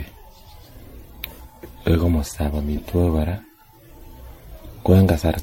beek en komostab amitwogik kora ko en kasarta